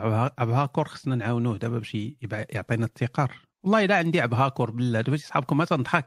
عبهاكور خصنا نعاونوه دابا باش يعطينا التقار والله الا عندي عبهاكور بالله دابا صحابكم ما تنضحك